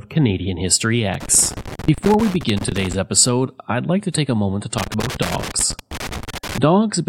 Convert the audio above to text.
of Canadian History X. Before we begin today's episode, I'd like to take a moment to talk about dogs. Dogs have